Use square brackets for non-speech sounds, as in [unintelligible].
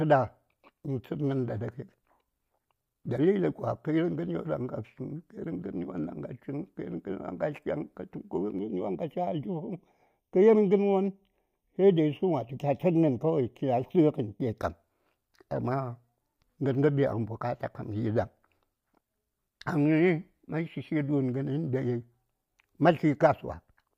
ɗa, nə tsəngən ɗa [unintelligible] dalili kwa kə yir ŋəryo ɗaŋ ka fiŋ kə yir ŋəryo ɗaŋ ka chiŋ kə ŋəryo ɗaŋ ka tlyaŋ kə yir ŋərwon ɗaŋ ka cha aljihuŋ kə yir ŋərwon saidai sum wa tu kya tsənŋən kawai kya [unintelligible] kam amma ŋəngə biya ŋən bukatai kam yi ɗaŋ ɗaŋni mə shishi ɗu:n ŋəni dai ma tli kasuwa